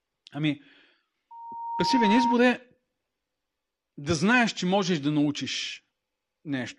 Ами, пасивен избор е да знаеш, че можеш да научиш нещо